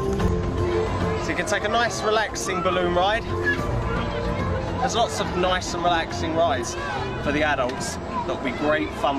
So you can take a nice relaxing balloon ride. There's lots of nice and relaxing rides for the adults that'll be great fun